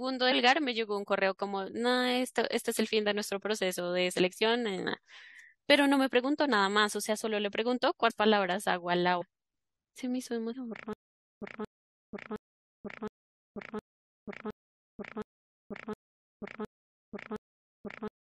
segundo de colgar, me llegó un correo como, no, esto, este es el fin de nuestro proceso de selección, na, na, na". Pero no me preguntó nada más, o sea, solo le preguntó cuántas palabras hago a la hora. Se me hizo demasiado raro,